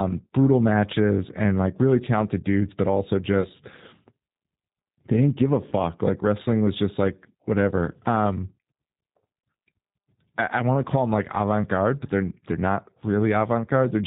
Um, brutal matches and like really talented dudes, but also just they didn't give a fuck. Like wrestling was just like whatever. Um, I, I want to call them like avant garde, but they're they're not really avant garde. They're